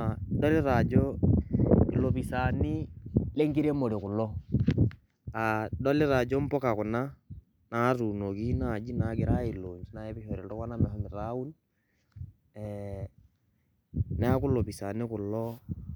adolita ajo lopisaani le nkiremore kulo, adolita ajo mpuka kuna natuuno naaaji nagirai ailaunch naa peishori ltunganak meshomo aun, naaku lopisaani kulo